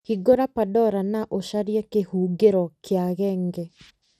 hingũra pandora na ũcarie kĩhũngĩro kĩa genge